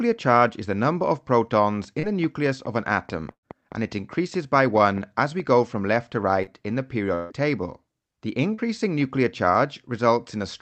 charge is the number of protons in the nucleus of an atom, and it increases by 1 as we go from left to right in the periodic table. The increasing nuclear charge results in a